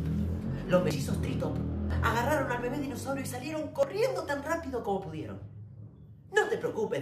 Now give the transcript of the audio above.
Los mellizos Tritop agarraron al bebé dinosaurio y salieron corriendo tan rápido como pudieron. No te preocupes,